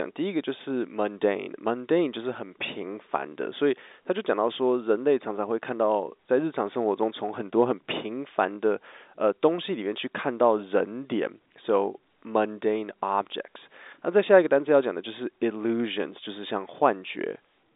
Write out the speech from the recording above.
讲。第一个就是 mundane，mundane 就是很平凡的，所以他就讲到说，人类常常会看到在日常生活中，从很多很平凡的呃东西里面去看到人点，so mundane objects。那在下一个单词要讲的就是 illusions，就是像幻觉，